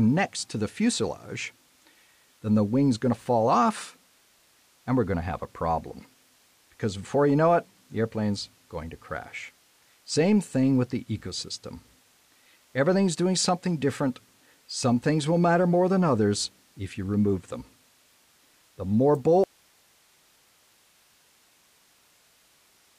connects to the fuselage, then the wing's going to fall off and we're going to have a problem. Because before you know it, the airplane's going to crash. Same thing with the ecosystem. Everything's doing something different. Some things will matter more than others if you remove them. The more bolts,